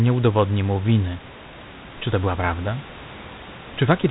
nie udowodni mu winy. Czy to była prawda? Czy Fakir